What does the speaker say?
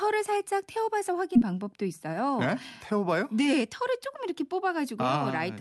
털을 살짝 태워봐서 확인해 방법도 있어요. 네? 태워봐요? 네, 털을 조금 이렇게 뽑아가지고 아, 네, 라이터로